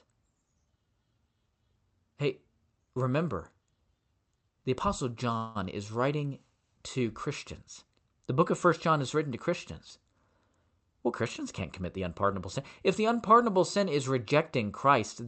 Hey, remember, the Apostle John is writing to Christians. The book of 1 John is written to Christians. Well, Christians can't commit the unpardonable sin. If the unpardonable sin is rejecting Christ,